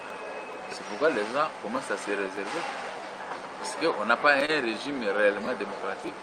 C'est pourquoi les gens commencent à se réserver. Parce qu'on n'a pas un régime réellement démocratique,